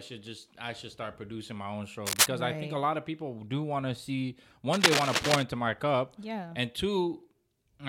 should just I should start producing my own show because right. I think a lot of people do want to see one they want to pour into my cup, yeah, and two